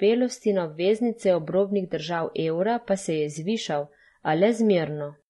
dospelosti na obveznice obrobnih držav evra pa se je zvišal, a le zmerno.